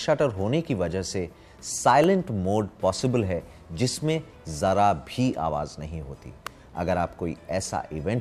shutter होने की वजह से साइलेंट मोड पॉसिबल है जिसमें ज़रा भी आवाज़ नहीं होती अगर आप कोई ऐसा इवेंट